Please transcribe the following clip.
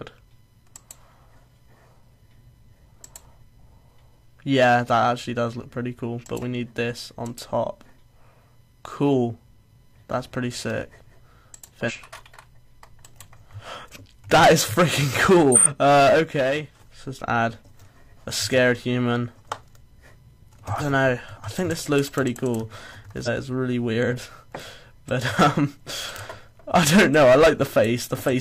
Yeah, that actually does look pretty cool. But we need this on top. Cool. That's pretty sick. Finish. That is freaking cool. Uh, okay. Let's just add a scared human. I don't know. I think this looks pretty cool. It's uh, it's really weird, but um, I don't know. I like the face. The face